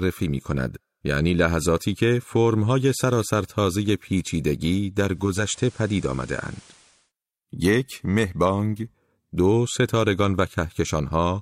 می کند یعنی لحظاتی که فرمهای سراسر تازه پیچیدگی در گذشته پدید آمده اند. یک مهبانگ، دو ستارگان و کهکشانها،